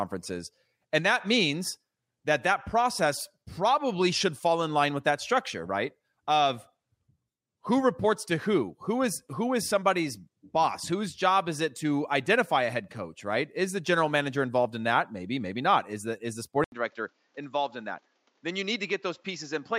conferences, and that means that that process probably should fall in line with that structure, right? Of who reports to who who is who is somebody's boss whose job is it to identify a head coach right is the general manager involved in that maybe maybe not is the is the sporting director involved in that then you need to get those pieces in place